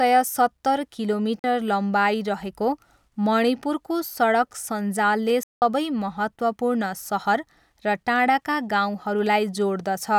सय सत्तर किलोमिटर लम्बाइ रहेको मणिपुरको सडक सञ्जालले सबै महत्त्वपूर्ण सहर र टाढाका गाउँहरूलाई जोड्दछ।